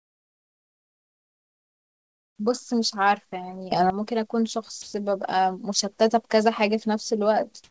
بص مش عارفة يعني انا ممكن اكون شخص ببقى مشتتة بكذا حاجة في نفس الوقت